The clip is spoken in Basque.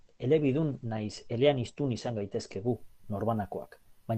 Elebidun nahiz eleaniztun izan gintezke gu, norbanakoak,